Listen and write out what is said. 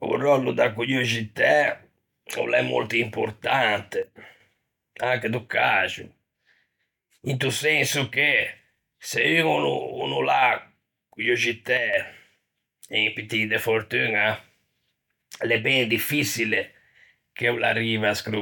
o ròllo da coioxitæ o l'é molto grande, anche do caxo, into senso che se un o no l'à coioxitæ e un pittin de fortuña l'é ben diffiçile che o l'arrive à